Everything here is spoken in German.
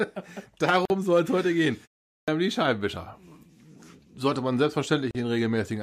darum soll es heute gehen. Ähm, die Scheibenwischer sollte man selbstverständlich in regelmäßigen